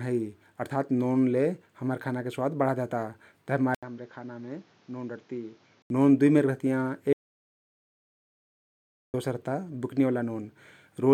हइ अर्थात नोनले हम्मर खानाके स्वाद बढा देहता । तभिमारे हम्रे खानामे नोन डरती । नोन दुई मेरके रहतियाँ, एक दोसर रहता बुक्नी ओला नोन ।